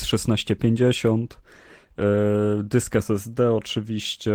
1650, Yy, dysk SSD oczywiście,